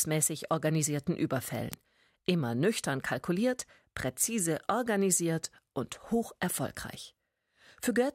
organisierten Überfällen. Immer nüchtern kalkuliert, präzise organisiert und hoch erfolgreich. Für Götz,